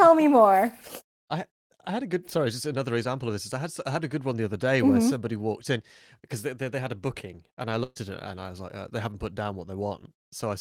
tell me more? I had a good. Sorry, just another example of this is I had I had a good one the other day where mm-hmm. somebody walked in because they, they, they had a booking and I looked at it and I was like, uh, they haven't put down what they want. So I